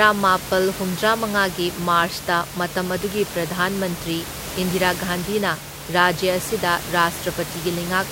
ꯇꯔꯥꯃꯥꯄꯜ ꯍꯨꯝꯗ꯭ꯔꯥꯃꯉꯥꯒꯤ ꯃꯥꯔ꯭ꯆꯇ ꯃꯇꯝ ꯑꯗꯨꯒꯤ ꯄ꯭ꯔꯙꯥꯟ ꯃꯟꯇ꯭ꯔꯤ ꯏꯟꯗꯤꯔꯥ ꯒꯥꯟꯙꯤꯅ ꯔꯥꯖ꯭ꯌ ꯑꯁꯤꯗ ꯔꯥꯁꯇ꯭ꯔꯄꯇꯤꯒꯤ ꯂꯩꯉꯥꯛ